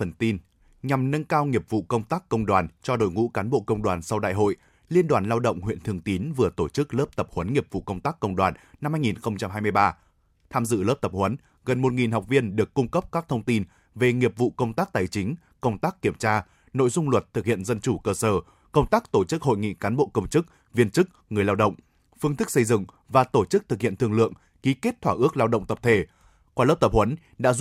phần tin nhằm nâng cao nghiệp vụ công tác công đoàn cho đội ngũ cán bộ công đoàn sau đại hội. Liên đoàn Lao động huyện Thường Tín vừa tổ chức lớp tập huấn nghiệp vụ công tác công đoàn năm 2023. Tham dự lớp tập huấn, gần 1.000 học viên được cung cấp các thông tin về nghiệp vụ công tác tài chính, công tác kiểm tra, nội dung luật thực hiện dân chủ cơ sở, công tác tổ chức hội nghị cán bộ công chức, viên chức, người lao động, phương thức xây dựng và tổ chức thực hiện thương lượng, ký kết thỏa ước lao động tập thể – qua lớp tập huấn đã